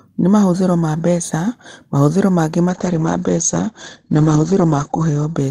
nĩ mahũthĩro ma mbeca, mahũthĩro mangĩ matarĩ ma mbeca, na mahũthĩro ma kũheo mbeca.